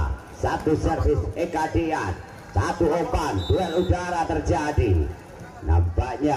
satu servis Eka Dian satu umpan duel udara terjadi nampaknya